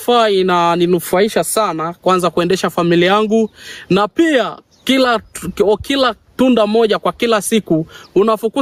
inaninufaisha sana, kwanza kuendesha familia yangu, na pia kila, kila tunda moja kwa kila siku unafukuza